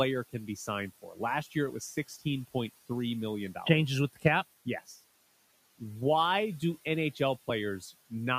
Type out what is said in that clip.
can be signed for. Last year it was $16.3 million. Changes with the cap? Yes. Why do NHL players not